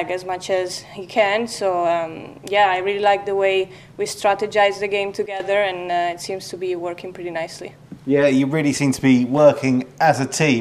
as much as he can. So, um, yeah, I really like the way we strategize the game together, and uh, it seems to be working pretty nicely. Yeah, you really seem to be working as a team,